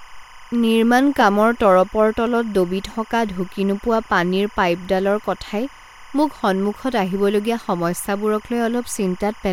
নিৰ্মাণ কামৰ তৰপৰ তলত দবি থকা ঢুকি নোপোৱা পানীৰ পাইপডালৰ কথাই মোক সন্মুখত আহিবলগীয়া সমস্যাবোৰকলৈ অলপ চিন্তাত